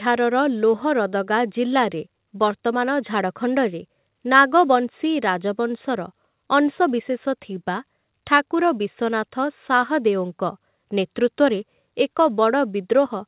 ବିହାରର ଲୋହରଦଗା ଜିଲ୍ଲାରେ ବର୍ତ୍ତମାନ ଝାଡ଼ଖଣ୍ଡରେ, ନାଗବଂଶୀ ରାଜବଂଶର ଅଂଶବିଶେଷ ଥିବା ଠାକୁର ବିଶ୍ୱନାଥ ଶାହଦେଓଙ୍କ ନେତୃତ୍ୱରେ ଏକ ବଡ଼ ବିଦ୍ରୋହ